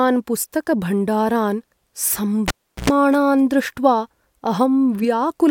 पुस्तकभण्डारान् संव्रियमाणान् दृष्ट्वा अहं व्याकुलः